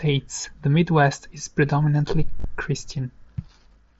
States, the Midwest is predominantly Christian.